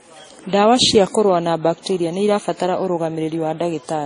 Ndawa cia kũrũa na mbakteria nĩirabatara ũrũgamĩrĩri wa ndagĩtarĩ